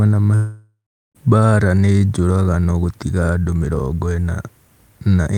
mana Mbaara nĩ njũragano gũtiga andũ mĩrongo ina na